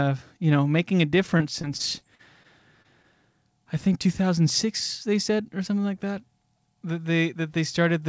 uh, you know, making a difference since. I think 2006 they said or something like that that they that they started